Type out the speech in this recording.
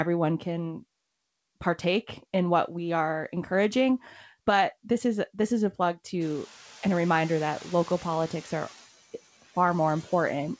everyone can partake in what we are encouraging. But this is this is a plug to and a reminder that local politics are far more important